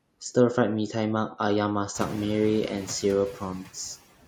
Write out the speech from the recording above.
Stir Fry Mee Tai Mak Ayam Masak Merah and Cereal Prawns